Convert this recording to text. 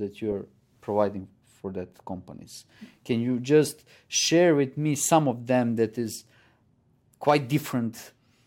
that you're providing for that companies? Can you just share with me some of them that is quite different